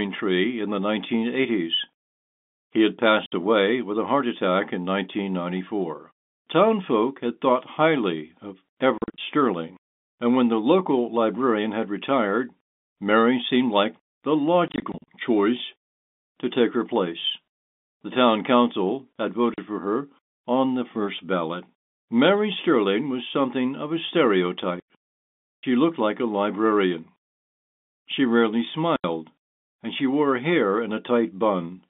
Tree in the 1980s. He had passed away with a heart attack in 1994. Town folk had thought highly of Everett Sterling, and when the local librarian had retired, Mary seemed like the logical choice to take her place. The town council had voted for her on the first ballot. Mary Sterling was something of a stereotype. She looked like a librarian, she rarely smiled, and she wore hair in a tight bun.